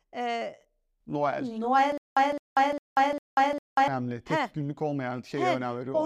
e, Noel. Noel dönemli tek He. günlük olmayan şeye He. önem veriyorlar.